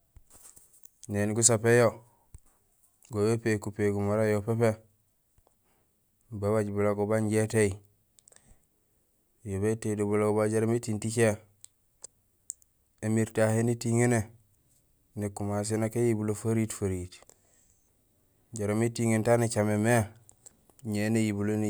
néni gasapéén yo, go bépéék upégum wara yo pépé. Babaaj bulago banja étéy, yo bétéy do bulago babu jaraam étiiŋ ticé, émiir tahé nétiŋéné, nékumasé nak éyibulo feriit feriit jaraam étiŋéén taan écaméén mé ñé néyibulo